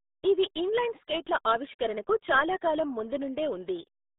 ఇది inline స్కేట్ల ఆవిష్కరణకు చాలా కాలం ముందు నుండే ఉంది.